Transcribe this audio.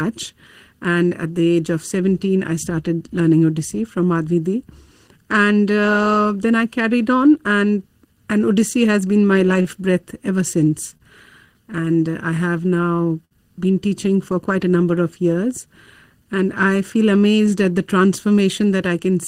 scratch. And at the age of 17, I started learning Odissi from Madhvidi. And uh, then I carried on, and, and Odissi has been my life breath ever since. And uh, I have now been teaching for quite a number of years. And I feel amazed at the transformation that I can